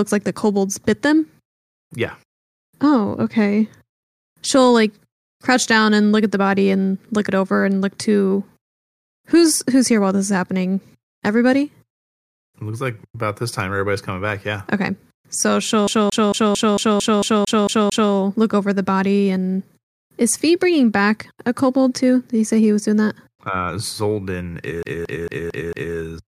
looks like the kobolds bit them? Yeah. Oh, okay. She'll like crouch down and look at the body and look it over and look to who's who's here while this is happening. Everybody. It looks like about this time everybody's coming back. Yeah. Okay. So she'll look over the body and is Fee bringing back a kobold too? Did he say he was doing that? Uh, Zoldin is